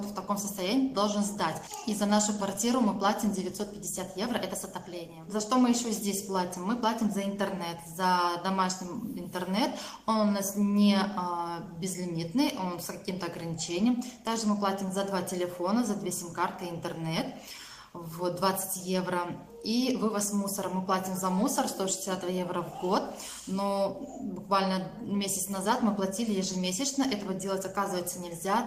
в таком состоянии должен сдать. И за нашу квартиру мы платим 950 евро, это с отоплением. За что мы еще здесь платим? Мы платим за интернет, за домашний интернет. Он у нас не а, безлимитный, он с каким-то ограничением. Также мы платим за два телефона, за две сим-карты интернет в 20 евро. И вывоз мусора. Мы платим за мусор 160 евро в год, но буквально месяц назад мы платили ежемесячно. Этого делать, оказывается, нельзя.